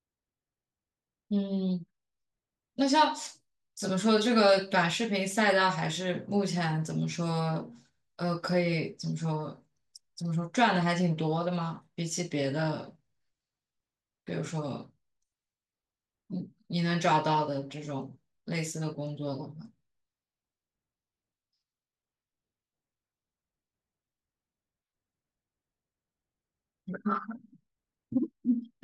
嗯，那像怎么说，这个短视频赛道还是目前怎么说，呃，可以怎么说，怎么说赚的还挺多的吗？比起别的，比如说你你能找到的这种类似的工作的话。